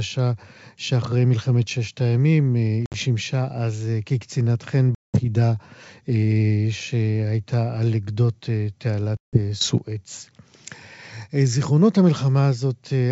ההתשה שאחרי מלחמת ששת הימים. אה, היא שימשה אז אה, כקצינת חן ביחידה אה, שהייתה על אגדות תעלת סואץ. אה, זיכרונות המלחמה הזאת אה,